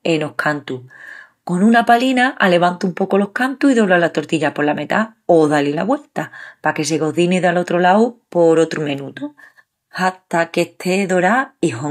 enos cantus. Con una palina, alevanta un pocu los cantus i dobla la tortilla pola metá o da-li la vuelta paque se cozini del otru lau por otru menutu, hata que esté dorá i